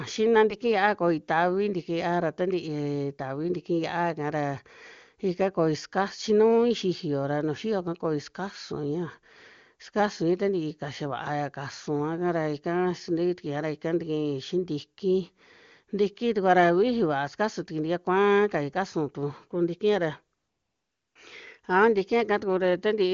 xi na nti ki ya koi ta vi ntiki ya'a ra ta ntii, tavi nti ki ya'a ka ra. Ika koi ska s. Chi nuy xi yo ra nu xi yo ka koi ska suy a ska suy, ta ntii ka xa va'a ya ka su a ka ra ika sinti'i tu ku i ra. Ika nti ki xi nti ki. Nti ki tu kua ra víi va'a skasu t ntiki kuaa ka i kasu, tukú tu ku ntu ki a ra. A nti ki a ka tu kura ta